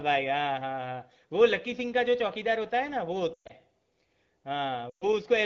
भाई हाँ हाँ हाँ वो लक्की सिंह का जो चौकीदार होता है ना वो होता है हाँ उसको